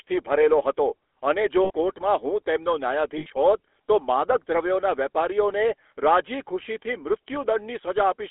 ભરેલો હતો અને જો કોર્ટમાં હું તેમનો ન્યાયાધીશ હોત તો માદક દ્રવ્યોના વેપારીઓને રાજીખુશીથી મૃત્યુદંડની સજા આપી